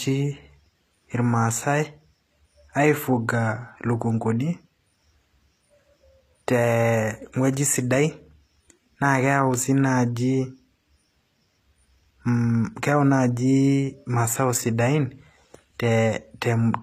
irmaasay aifuga ilukunguni teng'ueji sidai naa keyau sii naaji,,keyau naaji masao sidain